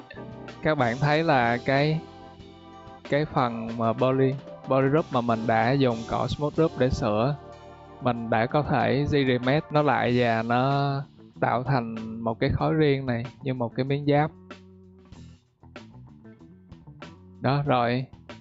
các bạn thấy là cái cái phần mà poly poly group mà mình đã dùng cỏ smooth group để sửa mình đã có thể gdmet nó lại và nó tạo thành một cái khối riêng này như một cái miếng giáp đó rồi